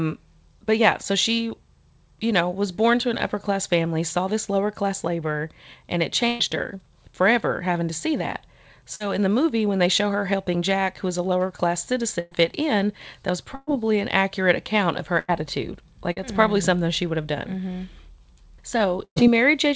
but yeah, so she, you know, was born to an upper class family, saw this lower class labor, and it changed her forever having to see that. So in the movie, when they show her helping Jack, who is a lower class citizen, fit in, that was probably an accurate account of her attitude. Like that's mm-hmm. probably something she would have done. Mm-hmm. So she married J.J.